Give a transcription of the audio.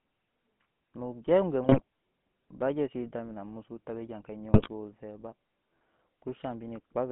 mu gyep gemu uba gyee si dami namu muso taba eggake nyi muso vep ba kusha bine kpaa